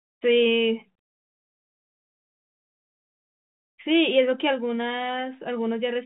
Sí, Sí, y es lo que algunas, algunos ya